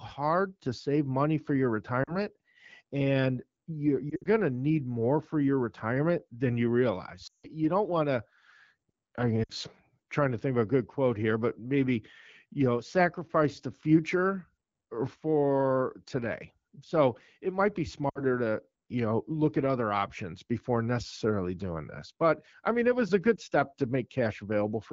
hard to save money for your retirement and you're, you're going to need more for your retirement than you realize you don't want to i guess trying to think of a good quote here but maybe you know sacrifice the future Er, for today. So it might be smarter to, you know, look at other options before necessarily doing this. But I mean, it was a good step to make cash available for